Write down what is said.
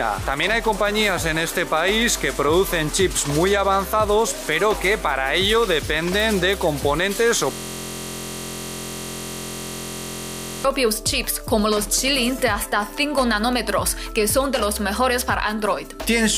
También hay compañías en este país que producen chips muy avanzados, pero que para ello dependen de componentes o propios chips, como los Chilin de hasta 5 nanómetros, que son de los mejores para Android. Tianshu